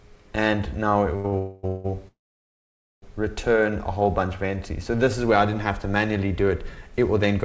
And now it will return a whole bunch of entities. So this is where I didn't have to manually do it. It will then go